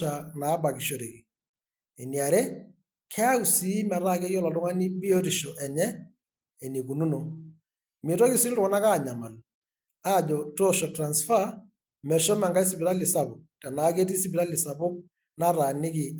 nabakishoreki. Eniare, keao si metaa keyiolo oltung'ani biotisho enye, enikununo. Mitoki si iltung'anak aanyamalu, ajo toosho transfer meshomo enkae sipitali sapuk, etaa ketii sipitali sapuk nataaniki